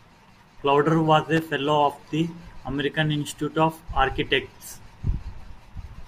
Klauder was a Fellow of the American Institute of Architects.